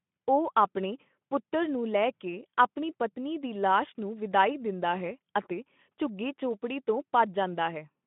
ਉਹ ਆਪਣੇ ਪੁੱਤਰ ਨੂੰ ਲੈ ਕੇ, ਆਪਣੀ ਪਤਨੀ ਦੀ ਲਾਸ਼ ਨੂੰ ਵਿਦਾਈ ਦਿੰਦਾ ਹੈ ਅਤੇ ਝੁੱਗੀ ਝੌਂਪੜੀ ਤੋਂ ਭੱਜ ਜਾਂਦਾ ਹੈ।